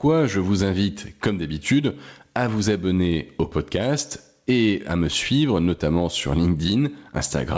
pourquoi je vous invite, comme d'habitude, à vous abonner au podcast, et à me suivre notamment sur LinkedIn, Instagram,